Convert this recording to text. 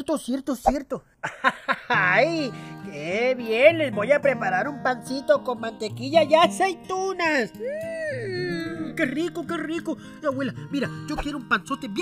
cierto, cierto. ¡Ay! ¡Qué bien! Les voy a preparar un pancito con mantequilla y aceitunas. Mm. ¡Qué rico, qué rico! Abuela, mira, yo quiero un panzote bien